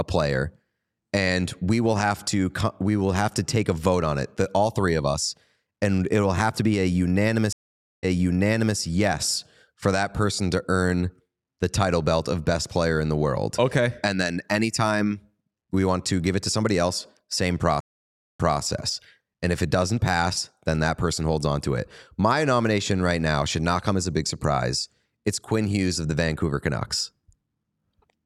a player and we will have to we will have to take a vote on it the, all three of us and it will have to be a unanimous yes for that person to earn the title belt of best player in the world okay and then anytime we want to give it to somebody else same process and if it doesn't pass then that person holds on to it my nomination right now should not come as a big surprise it's quinn hughes of the vancouver canucks